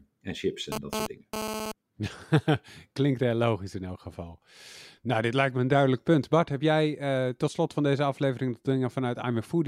en chips en dat soort dingen. Klinkt heel logisch in elk geval. Nou, dit lijkt me een duidelijk punt. Bart, heb jij eh, tot slot van deze aflevering dingen vanuit I'm Foodie